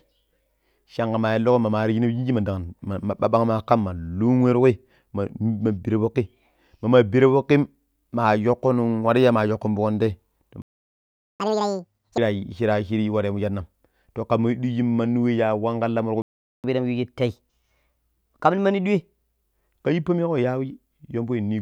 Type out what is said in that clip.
sanga ma ilikko mama shinema shinji babban ma kama man lung wei ti ki. Man man biiran fokui, mamo biro fokkin ma sooko nin warya ma sonko fondi tai ma peno we shirai shira shira she waryammo sannam. To kuma weidijin mandi wa shii a wankilan ti kupirammo shooje tai kam nin mandi duyoi ka yippa mego yawuji sa soomboo nigum.